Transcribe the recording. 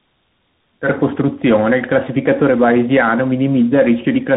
Per costruzione, il classificatore bayesiano minimizza il rischio di